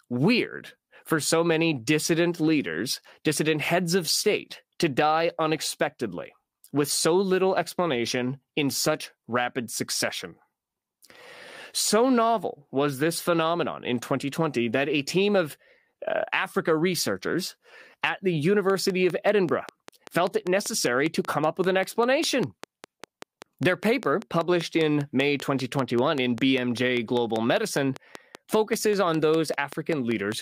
weird for so many dissident leaders, dissident heads of state, to die unexpectedly with so little explanation in such rapid succession. So novel was this phenomenon in 2020 that a team of uh, Africa researchers at the University of Edinburgh felt it necessary to come up with an explanation. Their paper, published in May 2021 in BMJ Global Medicine, focuses on those African leaders